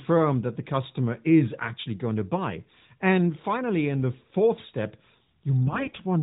confirm that the customer is actually going to buy. And finally, in the fourth step, you might want